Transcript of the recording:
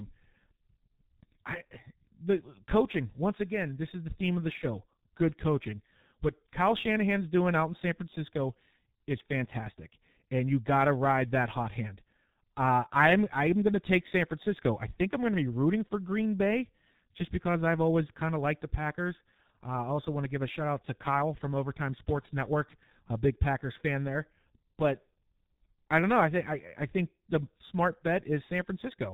I the coaching once again. This is the theme of the show. Good coaching. What Kyle Shanahan's doing out in San Francisco is fantastic, and you got to ride that hot hand. Uh, I'm I'm going to take San Francisco. I think I'm going to be rooting for Green Bay, just because I've always kind of liked the Packers. Uh, I uh, also want to give a shout out to Kyle from Overtime Sports Network, a big Packers fan there. But I don't know. I think I, I think the smart bet is San Francisco.